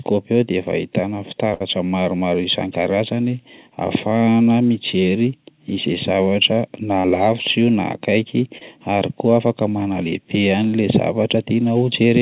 teleskaopy ao de efa ahitana fitaratra maromaro isan-karazany ahafahana mijery izay zavatra na lavitra io na akaiky ary koa afaka manalehibe an'lay zavatra tiana ho jerena